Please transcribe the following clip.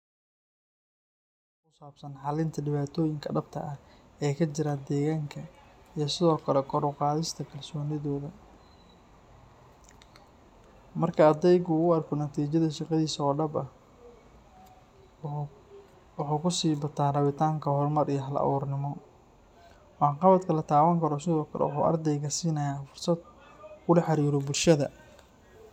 faham qoto dheer oo ku saabsan xalinta dhibaatooyinka dhabta ah ee ka jira deegaanka iyo sidoo kale kor u qaadista kalsoonidooda. Marka ardaygu uu arko natiijada shaqadiisa oo dhab ah, waxaa ku sii bata rabitaanka horumar iyo hal-abuurnimo. Waxqabadka la taaban karo sidoo kale wuxuu ardayga siinayaa fursad uu kula xiriiro bulshada,